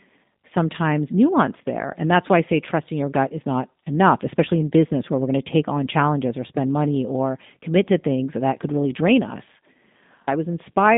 sometimes nuance there. And that's why I say trusting your gut is not enough, especially in business where we're going to take on challenges or spend money or commit to things that could really drain us. I was inspired